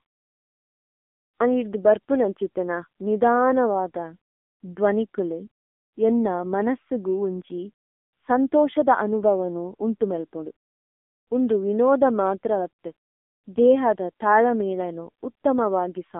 അനിര്ദു ബര്പുനംചിതന നിധാനവാദ ദ്വാനികളു എന്ന മനസ്തിഗു ഉഞ്ജി സംതോഷദ അനുവാവനു ഉണ്ടുമല്പദു। ഒംദു വിനോദ മാത്രവത്തു ദേഹദ താളമേളനു ഉത്തമവാ� മാത്രവത്തു ദേഹദ താളമേളനു ഉത്തമവാവനു